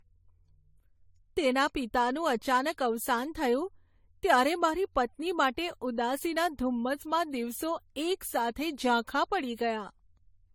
તેના પિતાનું અચાનક અવસાન થયું ત્યારે મારી પત્ની માટે ઉદાસીના ધુમ્મસમાં દિવસો એકસાથે ઝાંખા પડી ગયા.